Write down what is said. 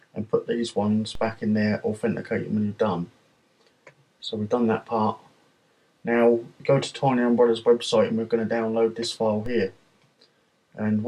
and put these ones back in there, authenticate them and you're done. So we've done that part. Now go to Tiny Umbrella's website and we're going to download this file here. And